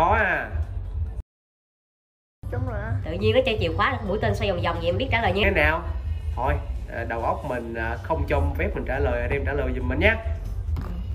khó à đúng rồi tự nhiên nó chơi chìa khóa mũi tên xoay vòng vòng gì em biết trả lời như thế nào thôi à, đầu óc mình không trong phép mình trả lời anh em trả lời giùm mình nhé